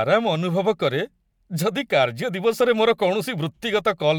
ଆରାମ ଅନୁଭବ କରେ ଯଦି କାର୍ଯ୍ୟ ଦିବସରେ ମୋର କୌଣସି ବୃତ୍ତିଗତ କଲ୍